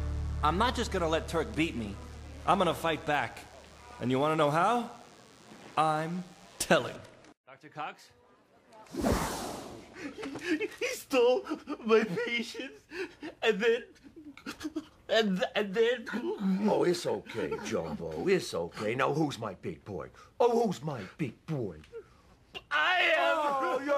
I'm not just gonna let Turk beat me. I'm gonna fight back. And you wanna know how? I'm telling. Dr. Cox? He, he stole my patients and then. And, and then. Oh, it's okay, Jumbo. It's okay. Now, who's my big boy? Oh, who's my big boy? I am! Oh,